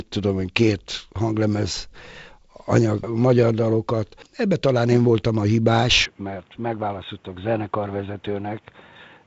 tudom én, két hanglemez anyag magyar dalokat. Ebbe talán én voltam a hibás, mert megválasztottak zenekarvezetőnek,